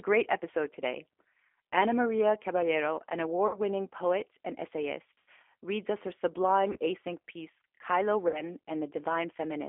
great episode today. Ana Maria Caballero, an award winning poet and essayist, reads us her sublime async piece, Kylo Ren and the Divine Feminine.